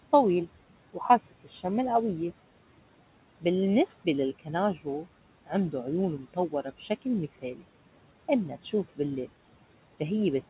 الطّويل وحاسّة الشّم القويّة. بالنّسبة للكناجو عِندو عيون مطوّرة بشكِل مِثالي إنّا تشوف باللّيل فا هيّ